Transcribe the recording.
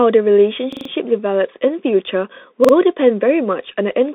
the relationship develops in future will depend very much on the